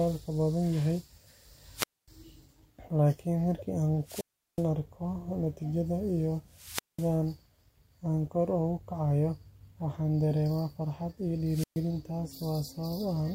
daalka badan yahay, laakiin markii arko natiijada iyo aan kor ugu kacayo, waxaan dareemaa farxad iyo dhiirigelin. Taasi waa sababta aan